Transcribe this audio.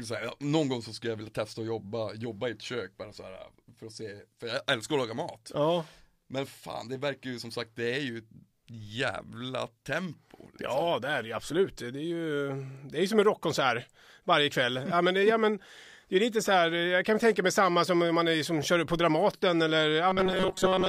så här, någon gång så skulle jag vilja testa att jobba, jobba i ett kök bara så här, för att se, för jag älskar att laga mat. Ja. Men fan, det verkar ju som sagt, det är ju jävla tempo. Liksom. Ja, det är det absolut. Det är ju det är som en rockkonsert varje kväll. Ja, men, ja, men, det är lite så här, jag kan tänka mig samma som man är, som kör på Dramaten eller ja, men också ja, men